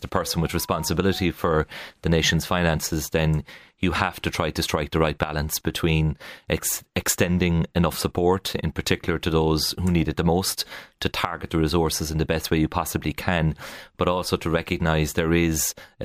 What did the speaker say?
the person with responsibility for the nation's finances, then you have to try to strike the right balance between ex- extending enough support, in particular to those who need it the most, to target the resources in the best way you possibly can, but also to recognise there is